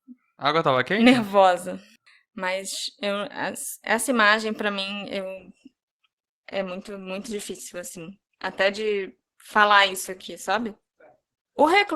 A água tava quente? Nervosa. Mas eu, essa imagem para mim eu é muito, muito difícil assim, até de falar isso aqui, sabe? O